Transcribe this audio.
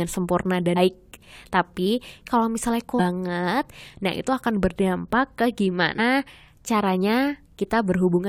sempurna dan baik tapi kalau misalnya banget, nah itu akan berdampak ke gimana caranya kita berhubungan